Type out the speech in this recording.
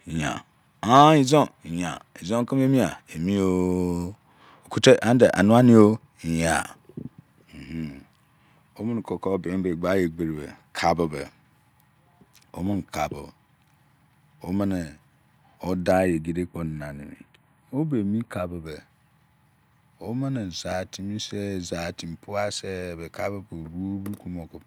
Tha izon yah izon keme ami eghlemi ooo okete ande anuani oo yah mmhu oko be gbai egberi be ka bo ebe omene kabo odayo egede kpo nanamimi obe emi kabo be ome ga timise zeti mi pua se be kabo be omo oruo kumu